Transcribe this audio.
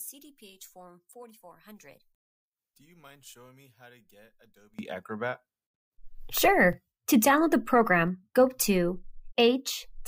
CDPH form 4400. Do you mind showing me how to get Adobe Acrobat? Sure. To download the program, go to